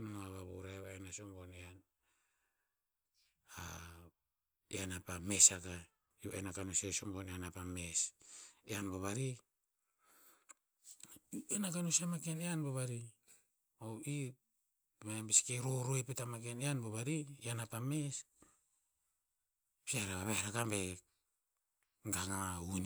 ano a vavuriah pah en a subon ian. A ian apa mes akah. Iu en akah no si a subon ian apa mes. Ian bovarih, iu en akah no sih ama ken ian bovarih. O i, be seke roroev pet ama ken ian bovarih, ian apa mes, pasi hara va viah raka be gang amahun